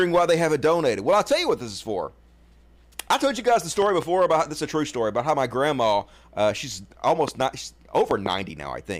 why they haven't donated. Well, I'll tell you what this is for. I told you guys the story before about this. Is a true story about how my grandma. Uh, she's almost not. She's over ninety now, I think.